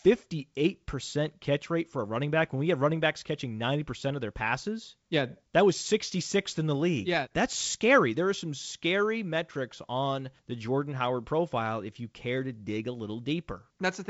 58% catch rate for a running back when we have running backs catching 90% of their passes. Yeah. That was 66th in the league. Yeah. That's scary. There are some scary metrics on the Jordan Howard profile if you care to dig a little deeper. That's the